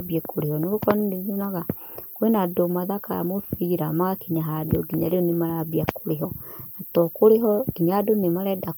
mwambie kũrĩhwo. Nĩ gũkorwo nĩ nyonaga kwina andũ mathaakaga mubira magakinya handũ nginya rĩu nĩmarambia kũrĩhwo. Na to kũrĩhwo, nginya andũ nĩ marenda